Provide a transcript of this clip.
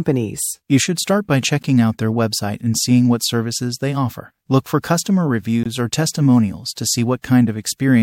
companies? You should start by checking out their website and seeing what services they offer. Look for customer reviews or testimonials to see what kind of experiences